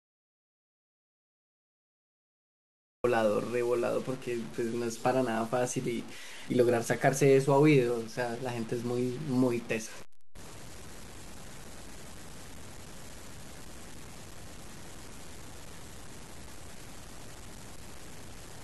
revolado, revolado porque pues no es para nada fácil y, y lograr sacarse eso a oído, o sea, la gente es muy muy tesa.